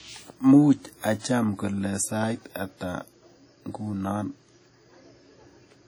Muuch acham kole sait ata nguno